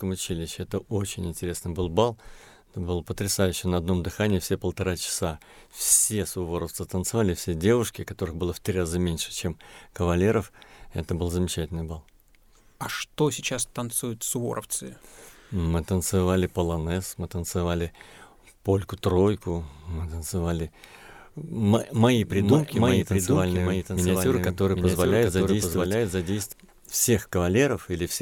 училище. Это очень интересный был бал. Это было потрясающе. На одном дыхании все полтора часа. Все суворовцы танцевали, все девушки, которых было в три раза меньше, чем кавалеров. Это был замечательный бал. А что сейчас танцуют суворовцы? Мы танцевали полонез, мы танцевали польку-тройку, мы танцевали Мо мои придумки, мои танцевальные миниатюры, которые позволяют задействовать всех кавалеров или всех